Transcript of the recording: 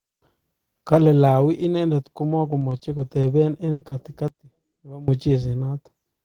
Kole Lawi inendet komakomachei kotepe eng katikati nepo mucheset natoka.